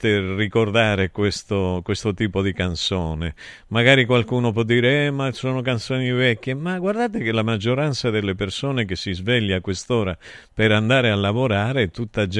ricordare questo, questo, tipo di canzone. Magari qualcuno può dire, eh, ma sono canzoni vecchie, ma guardate che la maggioranza delle persone che si sveglia a quest'ora per andare a lavorare è tutta